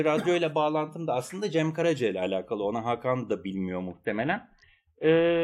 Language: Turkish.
radyo ile bağlantım da aslında Cem Karaca ile alakalı. Ona Hakan da bilmiyor muhtemelen e,